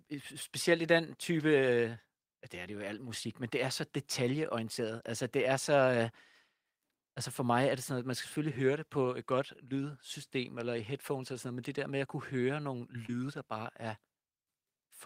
specielt i den type, øh, det er det jo alt musik, men det er så detaljeorienteret. Altså det er så... Øh, Altså for mig er det sådan, at man skal selvfølgelig høre det på et godt lydsystem eller i headphones eller sådan noget, men det der med at kunne høre nogle lyde, der bare er